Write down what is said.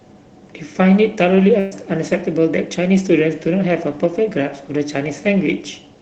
they find it thoroughly unacceptable that Chinese students do not have a perfect grasp to the Chinese language